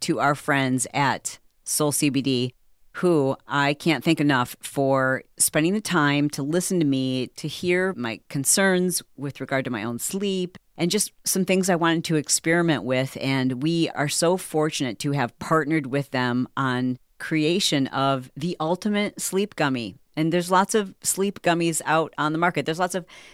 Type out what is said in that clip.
to our friends at Soul CBD, who I can't thank enough for spending the time to listen to me, to hear my concerns with regard to my own sleep, and just some things I wanted to experiment with. And we are so fortunate to have partnered with them on creation of the ultimate sleep gummy. And there's lots of sleep gummies out on the market. There's lots of